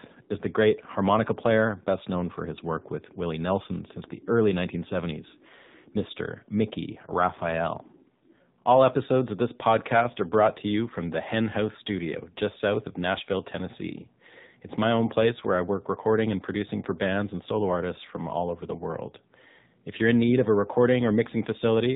is the great harmonica player, best known for his work with Willie Nelson since the early 1970s, Mr. Mickey Raphael. All episodes of this podcast are brought to you from the Hen House Studio, just south of Nashville, Tennessee. It's my own place where I work recording and producing for bands and solo artists from all over the world. If you're in need of a recording or mixing facility